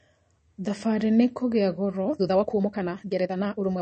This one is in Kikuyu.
Thabarĩ nĩikũgia goro thutha wa kuumokana ngeretha na Ũrũmwe